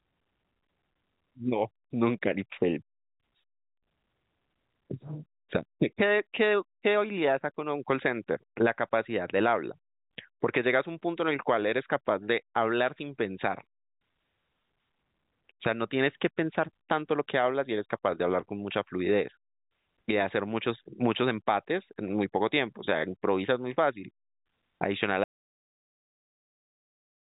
No, nunca, ni fe. O sea, ¿qué, qué, qué qué habilidad saca uno de un call center? La capacidad del habla. Porque llegas a un punto en el cual eres capaz de hablar sin pensar. O sea, no tienes que pensar tanto lo que hablas y eres capaz de hablar con mucha fluidez. y de hacer muchos, muchos empates en muy poco tiempo. O sea, improvisas muy fácil. Adicional yo